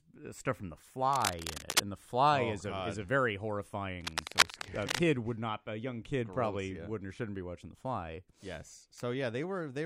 uh, stuff from The Fly in it, and The Fly oh, is a is a very horrifying. So uh, scary. A kid would not a young kid Gross, probably yeah. wouldn't or shouldn't be watching The Fly. Yes. So yeah, they were they